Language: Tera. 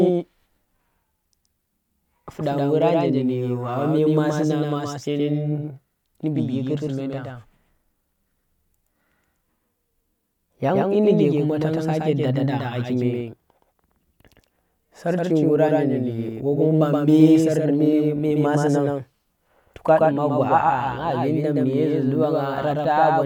nyi, fuɗa nguranje nike wa mbe masi nang masi ndi biki chrismetyang yang kyi ndike kuma tang sake dat nda ha kume sarchi nguranje ndike ko kuma mba mbe sar mbe masi nang to ka duma gwa aa nga vindam ndi ye zum ndi banga rabta a